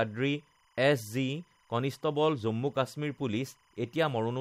Qadri, SG. Constable, Jammu Kashmir police এতিয়া